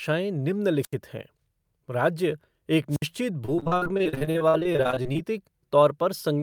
निम्नलिखित हैं राज्य एक निश्चित भूभाग में रहने वाले राजनीतिक तौर पर संगठित